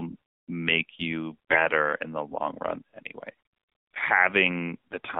make you better in the long run anyway having the